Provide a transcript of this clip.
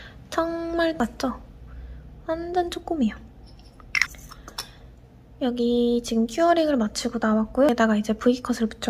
정말 같죠? 완전 초코미야. 여기 지금 큐어링을 마치고 나왔고요. 여기에다가 이제 V컷을 붙여볼